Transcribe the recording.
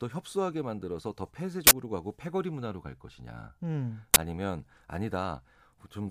더 협소하게 만들어서 더 폐쇄적으로 가고 패거리 문화로 갈 것이냐 음. 아니면 아니다 좀